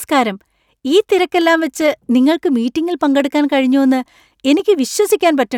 നമസ്കാരം! ഈ തിരക്കെല്ലാം വച്ച് നിങ്ങൾക്ക് മീറ്റിംഗിൽ പങ്കെടുക്കാൻ കഴിഞ്ഞുന്ന് എനിക്ക് വിശ്വസിക്കാൻ